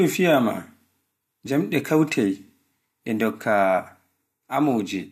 fiiya maa, jammnde kawtai sai ɗe ndokka amooje.